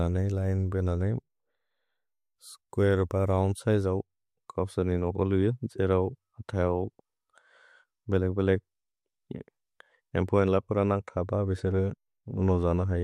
बनने लिने बनने। स्कुअरे प रोउन्द् सिजे औ गौसर्नि नौके लुइअ जेरौ अथ औ बेलेग् बेलेग् एम्पोएन् लबुर न कब विछर नोजल्ने हैय।